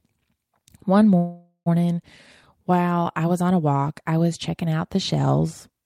One morning while I was on a walk, I was checking out the shells